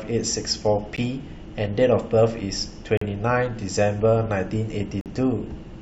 eight six four P and Date of birth IS twenty nine December nineteen eighty two